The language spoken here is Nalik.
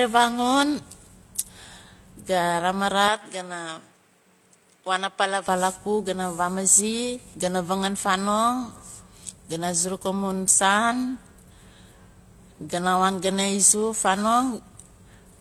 ravangan ga ramarat gana waan apaa lavaala kuk gana vamazi gana vangan fanong gana suruk amun saan gana waan gana izuf fanong